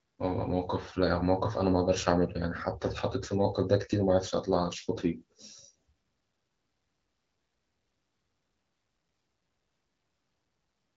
مو- موقف لا موقف انا ما اقدرش اعمله يعني حتى اتحطيت في الموقف ده كتير وما عرفتش اطلع اشخط فيه